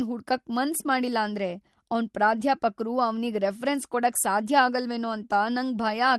ಹುಡ್ಕಕ್ ಮನ್ಸ್‌ ಮಾಡಿಲ್ಲಾಂದ್ರೆ ಅವ್ನ್ ಪ್ರಾಧ್ಯಾಪಕ್ರು ಅವ್ನಿಗ್ ರೆಫರೆನ್ಸ್ ಕೊಡಕ್ ಸಾಧ್ಯ ಆಗಲ್ವೇನೋ ಅಂತ ನಂಗ್ ಭಯ